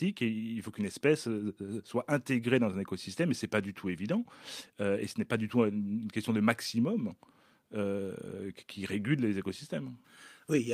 il faut qu'une espèce soit intégrée dans un écosystème, et c'est pas du tout évident. et ce n'est pas du tout une question de maximum qui régule les écosystèmes. Oui, il